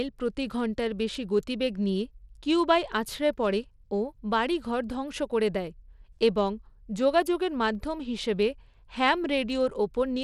প্রতি ঘণ্টার বেশি গতিবেগ নিয়ে কিউবায় আছড়ে পড়ে ও বাড়িঘর ধ্বংস করে দেয় এবং যোগাযোগের মাধ্যম হিসেবে হ্যাম রেডিওর ওপর